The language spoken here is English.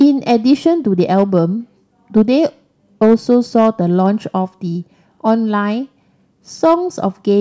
in addition to the album today also saw the launch of the online Songs of